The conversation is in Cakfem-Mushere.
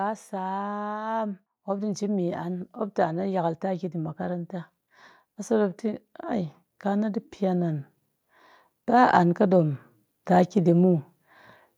ɓaa saam mop ɗi nji mi an mop ti an a yakal ta ki ɗi makaranta a sat mop a ti hai kana ɗi piyang an, ba an ƙɨ dom ta ki ɗi muw'